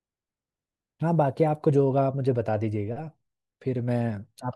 हाँ बाकी आपको जो होगा आप मुझे बता दीजिएगा फिर मैं आपके